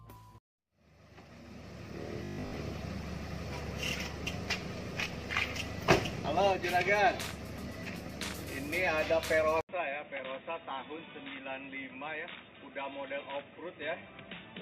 Halo juragan. Ini ada Perosa ya, Perosa tahun 95 ya. Udah model off-road ya.